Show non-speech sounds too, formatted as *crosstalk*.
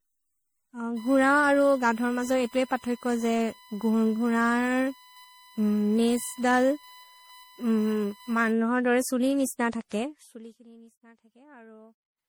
घुर अरो गधर् मजो एत्वे पथेको जे घोर् घोरर् *hesitation* नेस्दल् *hesitation* मन्हर् दोरे सुलि निस्न थके, सुलि खिरि निस्न थके अरो